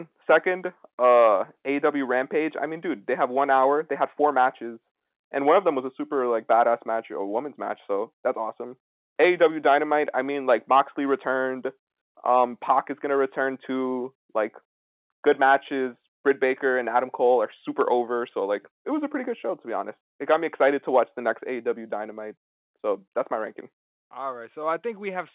second, uh, AEW Rampage. I mean, dude, they have one hour. They had four matches, and one of them was a super like badass match, a women's match. So that's awesome. AEW Dynamite. I mean, like Moxley returned. Um, Pac is gonna return to like good matches. Britt Baker and Adam Cole are super over, so like it was a pretty good show to be honest. It got me excited to watch the next AEW Dynamite. So that's my ranking. All right, so I think we have